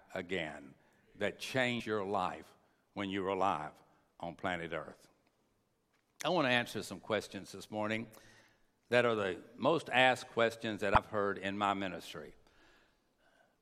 again that changed your life when you were alive on planet Earth? I want to answer some questions this morning that are the most asked questions that I've heard in my ministry.